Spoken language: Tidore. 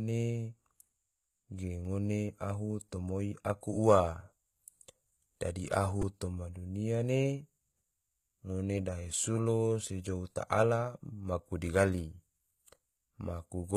ne ge, ngone ahu tomoi aku ua, dadi ahu toma dunia ne, ngone dahe sulo se jou ta allah maku digali, maku